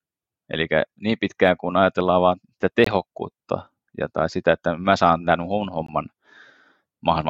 Eli niin pitkään kun ajatellaan vain sitä tehokkuutta ja tai sitä, että mä saan tämän mun homman mahdollisimman